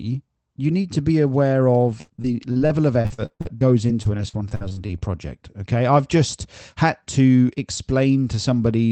you need to be aware of the level of effort that goes into an S1000D project. Okay, I've just had to explain to somebody